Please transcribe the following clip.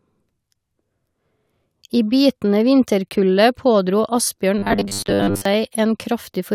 I bitende vinterkulde pådro Asbjørn Elgstøen seg en kraftig